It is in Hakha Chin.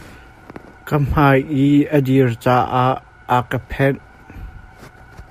Ka hmai i a dir caah a ka phenh.